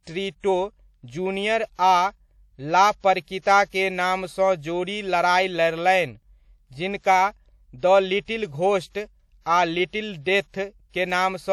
एस्पेक्ट्रिटो junior आ La Parkita के नामसँ जोड़ी लड़ाइ लड़लनि, जिनका 'द लिटिल घोस्ट' आ 'लिटिल डेथ' के नामसँ